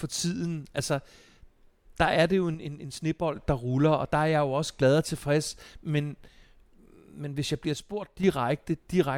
tiden, altså der er det jo en, en, en snibbold, der ruller, og der er jeg jo også glad og tilfreds, men, men hvis jeg bliver spurgt direkte, direkte